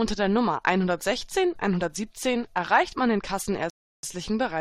Unter der Nummer einhundertsechzehn einhundertsiebzehn erreicht man den kassenärztlichen